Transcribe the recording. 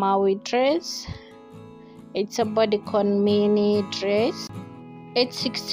maui dress it's a bodycon mini dress it's